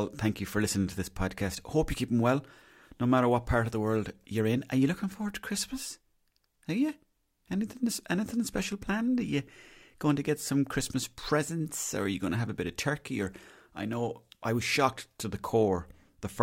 Thank you for listening to this podcast. Hope you're keeping well, no matter what part of the world you're in. Are you looking forward to Christmas? Are you? Anything, anything special planned? Are you going to get some Christmas presents, or are you going to have a bit of turkey? Or I know I was shocked to the core the